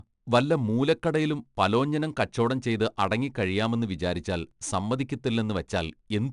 വല്ല മൂലക്കടയിലും പലോഞ്ഞനം കച്ചോടം ചെയ്ത് അടങ്ങിക്കഴിയാമെന്ന് വിചാരിച്ചാൽ സമ്മതിക്കത്തില്ലെന്ന് വച്ചാൽ എന്തു